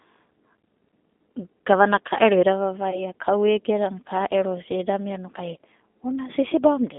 gavana ka ero eda vavaia. Kau egena ka ero isai'i eda mia inoku ona sisibamuda